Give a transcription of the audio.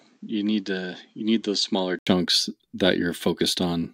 you need to you need those smaller chunks that you're focused on